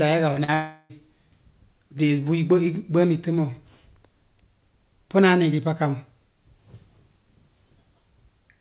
e gau naa de'es bui gbə gbəən ittənə. pu naa ne̱gi pa kam